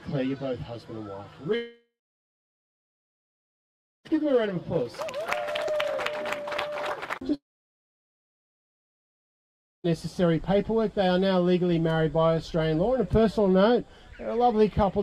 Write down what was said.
declare you both husband and wife. Richard, give them a round of applause. Just necessary paperwork. They are now legally married by Australian law. In a personal note, they're a lovely couple.